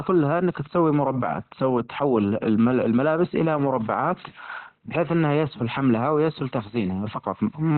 كلها انك تسوي مربعات تحول الملابس الى مربعات بحيث انها يسهل حملها ويسهل تخزينها فقط مو